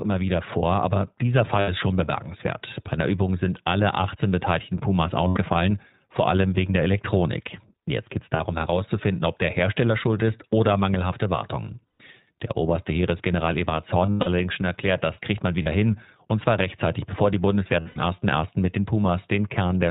immer wieder vor, aber dieser Fall ist schon bemerkenswert. Bei einer Übung sind alle 18 beteiligten Pumas ausgefallen, vor allem wegen der Elektronik. Jetzt geht es darum herauszufinden, ob der Hersteller schuld ist oder mangelhafte Wartung. Der oberste Heeresgeneral Eberhard Zorn hat allerdings schon erklärt, das kriegt man wieder hin, und zwar rechtzeitig, bevor die Bundeswehr zum 1.1. mit den Pumas den Kern der